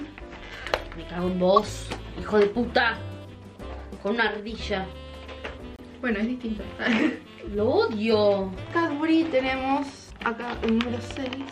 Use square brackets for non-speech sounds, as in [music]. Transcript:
Me cago en vos, hijo de puta. Con una ardilla. Bueno, es distinto. [laughs] Lo odio. Cadbury tenemos acá el número 6